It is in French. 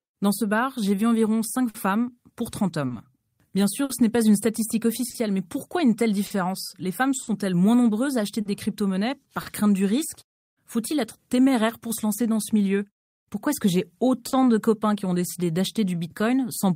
Dans ce bar, j'ai vu environ 5 femmes pour 30 hommes. Bien sûr, ce n'est pas une statistique officielle, mais pourquoi une telle différence Les femmes sont-elles moins nombreuses à acheter des crypto-monnaies par crainte du risque Faut-il être téméraire pour se lancer dans ce milieu Pourquoi est-ce que j'ai autant de copains qui ont décidé d'acheter du Bitcoin sans